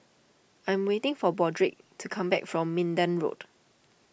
I am waiting for Broderick to come back from Minden Road